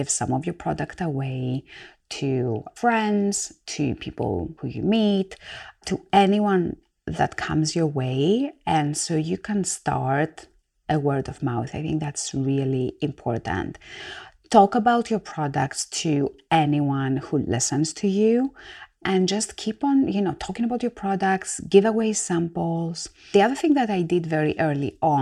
some of your product away to friends, to people who you meet, to anyone that comes your way, and so you can start a word of mouth. I think that's really important. Talk about your products to anyone who listens to you and just keep on, you know, talking about your products, give away samples. The other thing that I did very early